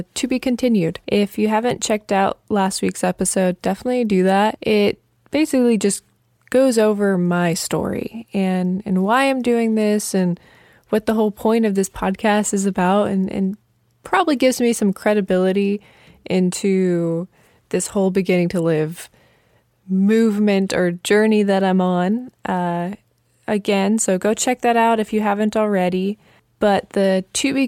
to be continued. If you haven't checked out last week's episode, definitely do that. It basically just goes over my story and and why I'm doing this and what the whole point of this podcast is about and and probably gives me some credibility into this whole beginning to live movement or journey that I'm on uh, again. So go check that out if you haven't already. But the to be